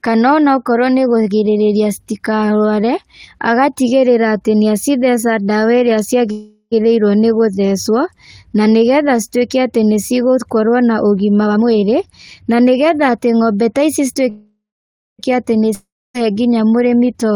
kana ona akorwo nĩ kũgirĩrĩria citikarware, agatigĩrĩra atĩ nĩ acitheca ndawa ĩrĩa ciagĩrĩirwo nĩ gũthecwo, na nĩ getha cituĩke atĩ nĩ cigũkorwo na ũgima wa mwĩrĩ, na nĩ getha atĩ ng'ombe taici cituĩke atĩ nĩ cikũhe nginya mũrĩmi